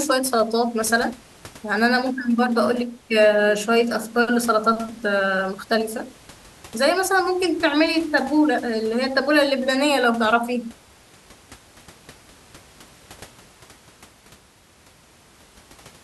شويه سلطات مثلا يعني انا ممكن برضه اقول لك آه، شويه افكار لسلطات آه، مختلفه زي مثلا ممكن تعملي التبوله اللي هي التبوله اللبنانيه لو تعرفيها